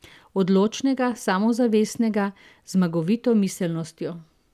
Odločnega, samozavestnega, z zmagovito miselnostjo.